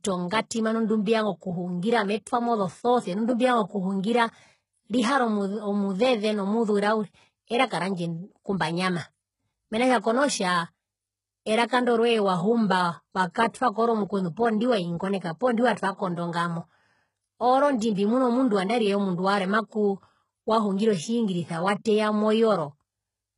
noutongatima nu ndumbivanga okuhungira amotwamo zosoose nu ndumbivanga okuhungira rihare omuzeze nomuzura uri eraka randje kumbanyama mena konotja eraka indo rwee wahumba wakatwako oromukwenu poo ondiwaingoneka poo oniwatwa kondongamo orondi mbimuna omundu andarire omundu warwe makuu wahungire otjingirisa wateya moyoro